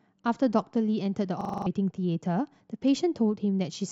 after Doctor Lee entered the operating theatre the patient told him that she still